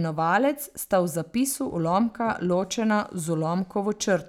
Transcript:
imenovalec sta v zapisu ulomka ločena z ulomkovo črto.